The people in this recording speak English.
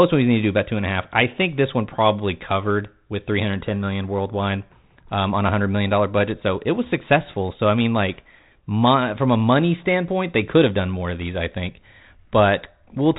movies need to do about two and a half. I think this one probably covered with 310 million worldwide um, on a hundred million dollar budget. So it was successful. So I mean, like from a money standpoint, they could have done more of these, I think. But we'll